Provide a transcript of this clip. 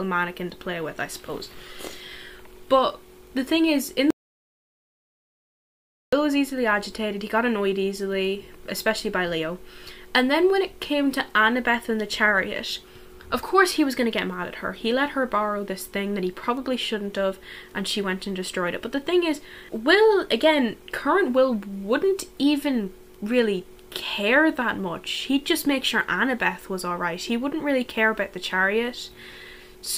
mannequin to play with, I suppose. But the thing is, in Will was easily agitated, he got annoyed easily, especially by Leo. And then when it came to Annabeth and the Chariot, of course he was going to get mad at her. He let her borrow this thing that he probably shouldn't have and she went and destroyed it. But the thing is, Will, again, current Will wouldn't even really care that much. He'd just make sure Annabeth was alright. He wouldn't really care about the chariot. So,